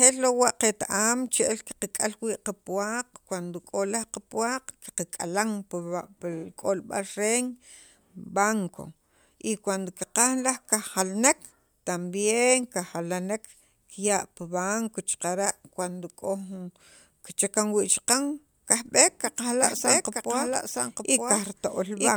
lowa' qet- am che'el kak'al wii' qapuwaq cuando k'o laj qapuwaq pil ban pil k'olb'al qeen banco y cuando qaqaj laj kajjalnek tambien kajalnek kiya' pi banco xaqara' cuando k'o jun kichakan wii' chaqan kajb'eek qaqja'la' saqa'n qapuwaq y kajrita'ool